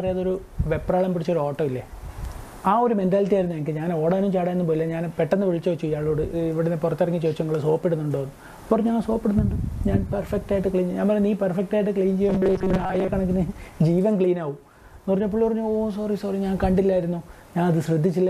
അറിയാതൊരു വെപ്രാളം പിടിച്ചൊരു ഓട്ടോ ഇല്ലേ ആ ഒരു മെൻറ്റാലിറ്റി ആയിരുന്നു എനിക്ക് ഞാൻ ഓടാനും ചാടാനും പോയില്ല ഞാൻ പെട്ടെന്ന് വിളിച്ചു വെച്ചു ഇയാളോട് ഇവിടുന്ന് പുറത്തിറങ്ങി ചോദിച്ചു നിങ്ങൾ സോപ്പ് ഇടുന്നുണ്ടോ പറഞ്ഞു ഞാൻ സോപ്പ് ഇടുന്നുണ്ട് ഞാൻ പെർഫെക്റ്റ് ആയിട്ട് ക്ലീൻ ഞാൻ പറഞ്ഞു നീ പെർഫെക്റ്റ് ആയിട്ട് ക്ലീൻ ചെയ്യുമ്പോഴേക്കും ഇവിടെ ആയിരക്കണക്കിന് ജീവൻ ക്ലീൻ ആവും എന്ന് പറഞ്ഞപ്പോൾ പറഞ്ഞു ഓ സോറി സോറി ഞാൻ കണ്ടില്ലായിരുന്നു ഞാൻ അത് ശ്രദ്ധിച്ചില്ല